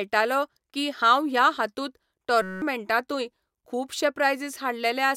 खेळटालो की हांव ह्या हातूंत टॉर्नमेन्टानूय खुबशे प्रायझीस हाडलेले